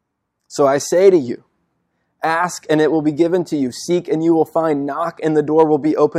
So I say to you, ask and it will be given to you, seek and you will find, knock and the door will be open